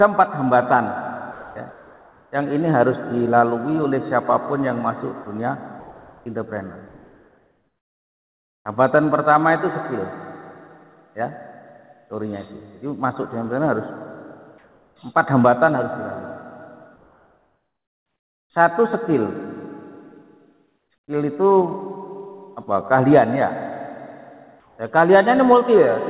empat hambatan ya. Yang ini harus dilalui oleh siapapun yang masuk dunia entrepreneur. Hambatan pertama itu skill. Ya. Teorinya itu. Jadi masuk di sana harus empat hambatan harus dilalui. Satu skill. Skill itu apa? Keahlian ya. ya keahliannya ini multi ya,